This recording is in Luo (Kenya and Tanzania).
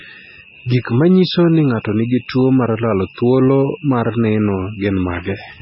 Gik manyiso ni ng'ato nigi tuo mar lalo thuolo mar neno gin mage?